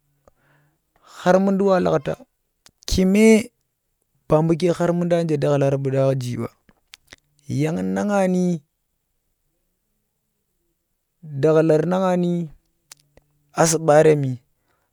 wa lakhta kume ba buuke khar munda nje dakhlara buu da njii ba yang na ngga ni dakhlar na nga ni a subaremi